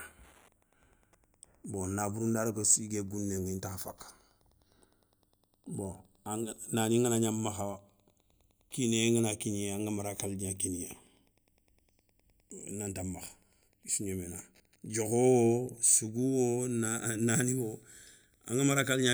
Bon nabourou nda daga yigué gounéŋa intakha faka, bon anga nani nganagna makha kinéyé ngana kigné angama rakal gna kiniya. Na nta makha issou gnéména, diokho, sougowo naniwo angama rakal gna